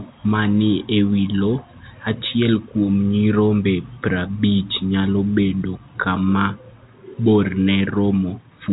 ma ni e wi lowo. Achiel kuom nyirombe prabich nyalo bedo kama borne romo fut